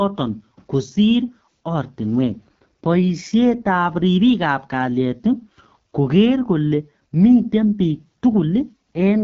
bichoton kosir ortinwek boisietab ribikab kaliet ii koker kole miten bik tygul en